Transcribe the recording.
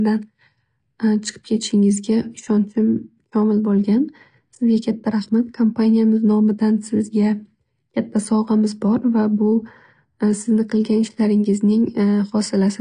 chiqib ketishingizga ishonchim komil bo'lgan. Sizga katta rahmat kompaniyamiz nomidan sizga katta sovg'amiz bor va busizni qilgan ishlaringizning hosilasi